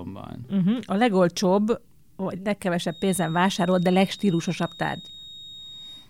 Uh-huh. A legolcsóbb, vagy legkevesebb pénzen vásárolt, de legstílusosabb tárgy.